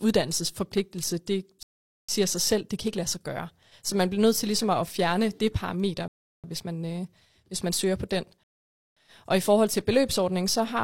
uddannelsesforpligtelse. Det siger sig selv, det kan ikke lade sig gøre. Så man bliver nødt til ligesom at fjerne det parameter, hvis man, øh, hvis man søger på den. Og i forhold til beløbsordningen, så har